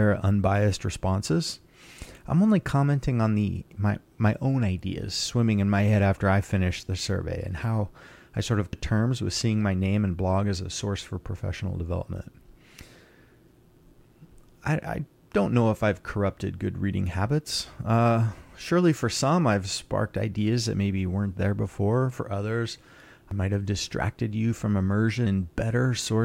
unbiased responses. I'm only commenting on the my my own ideas swimming in my head after I finish the survey and how I sort of terms with seeing my name and blog as a source for professional development. I, I don't know if I've corrupted good reading habits. Uh, surely for some, I've sparked ideas that maybe weren't there before. For others, might have distracted you from immersion in better